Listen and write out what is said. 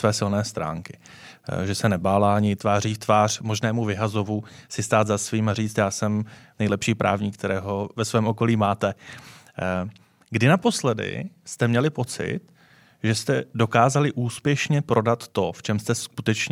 své silné stránky. Eh, že se nebála ani tváří v tvář možnému vyhazovu si stát za svým a říct, já jsem nejlepší právník, kterého ve svém okolí máte. Eh, kdy naposledy jste měli pocit, že jste dokázali úspěšně prodat to, v čem jste skutečně